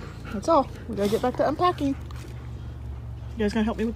That's all. We gotta get back to unpacking. You guys gonna help me with the